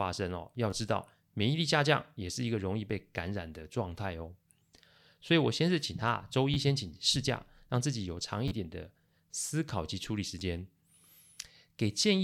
发生哦。要知道，免疫力下降也是一个容易被感染的状态哦。所以，我先是请他周一先请试驾，让自己有长一点的思考及处理时间。给建议